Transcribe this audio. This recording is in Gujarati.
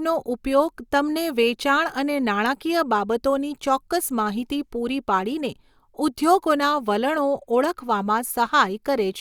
ઉપયોગ તમને વેચાણ અને નાણાકીય બાબતોની ચોક્કસ માહિતી પૂરી પાડીને ઉદ્યોગોના વલણો ઓળખવામાં સહાય કરે